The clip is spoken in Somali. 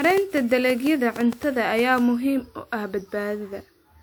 Maareynta dalagyada cuntada ayaa muhiim u ah badbaadada.